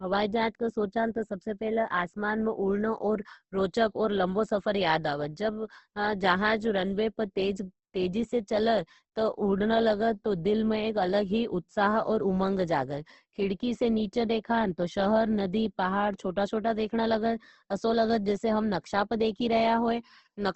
हवाई जाएँ का सोचान तो सबसे पहला आसमान में उड़ना और रोचक और लंबो सफर याद आवज। जब जहाज रनवे पर तेज-तेजी से चलज तो उड़ना लगत, तो दिल में एक अलग ही उत्साह और उमंग जागत। खिड़की से नीचे देखान, तो शहर, नदी, पहाड छोटा-छोटा देखना लगत, असो लगत जैसे हम नकशा प देखी रहा होई, नकशों